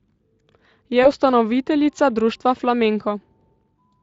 Je ustanoviteljica društva Flamenko.